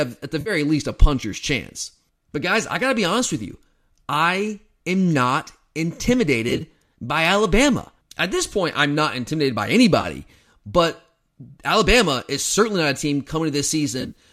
have at the very least a puncher's chance. But guys, I got to be honest with you. I am not intimidated by Alabama. At this point, I'm not intimidated by anybody, but Alabama is certainly not a team coming to this season